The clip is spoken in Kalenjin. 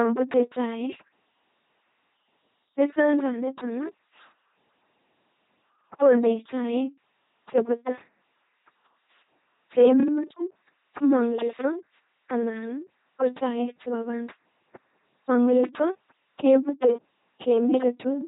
yon bute chaik ,mesendoniton ii kondei chaik chebute cheimuch ii komang'irito anan ko chaik chebo bandaa, mong'irito kebute keng'iritu